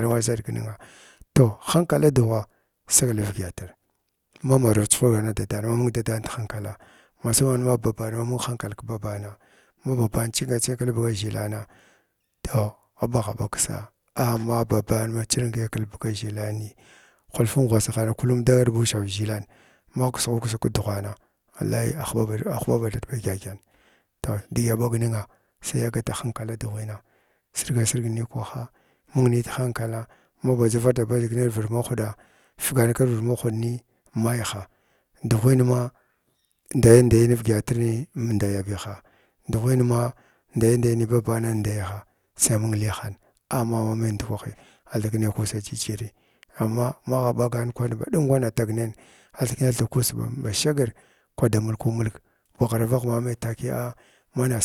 waʒhargna toh hanakala dughwa ksiv ma vidyatr ma maraw chuhurgana dadana ma mung dadan di hankala hassamman ma baban ma uung hankal kbabana ma baban chinga ching klbuga zhikna toh ɓagwa ɓag ksa’a amma babana ma chingai kilbuga ʒhilkniya hulva nguhsahan kulum dagal ba gata uʒhav dʒhilan, maksughwu ksjg kdughwana wallahi agh huɓa ba thaɗa ba gyəgyən toh digi aɓag ninga sai agata hankala dughuna sirga sirgni kwaha mung ni dhankala ma badʒards badʒig kirviɗmahwɗa fugana kirviɗ mahwɗni mkiha dughn ma ndaya ndayan nivdyətrni ndayayabiha dughwanma ndaya ndayni bubana nɗayabihi sai mung liyahan amma mamai ndukwahi athiknai kussa jijiri, amma magh ɓagan kwan ba ɗum wana tagnayina athkna thig kussa ba shugn kwada mulku mulg kghra vagh mai takiya a man